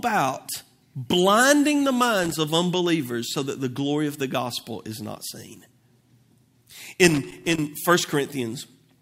about blinding the minds of unbelievers so that the glory of the gospel is not seen. In, in 1 Corinthians